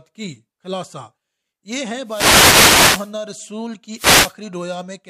کی خلاصہ یہ ہے بائبل یوحنا رسول کی آخری رویا میں